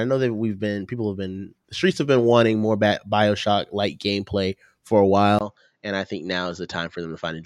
I know that we've been people have been the streets have been wanting more ba- Bioshock like gameplay for a while, and I think now is the time for them to finally